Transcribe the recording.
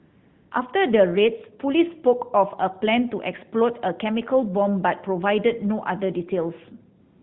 after the raids police spoke of a plan to explode a chemical bomb but provided no other details